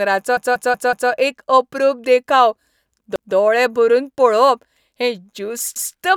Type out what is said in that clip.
दोंगरांचो एक अपरूप देखाव दोळे भरून पळोवप हें ज्युस्त